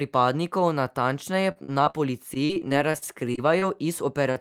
pripadnikov, natančneje na policiji ne razkrivajo iz